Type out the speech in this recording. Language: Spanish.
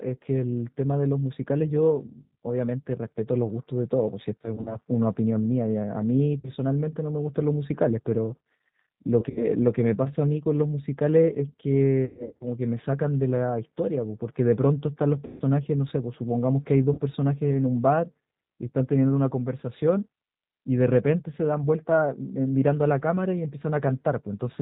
es que el tema de los musicales, yo obviamente respeto los gustos de todos, pues si esto es una, una opinión mía. ya- A mí personalmente no me gustan los musicales, pero lo que, lo que me pasa a mí con los musicales es que como que me sacan de la historia, pues, porque de pronto están los personajes, no sé, pues supongamos que hay dos personajes en un bar y están teniendo una conversación y de repente se dan vuelta eh, mirando a la cámara y empiezan a cantar, pues entonces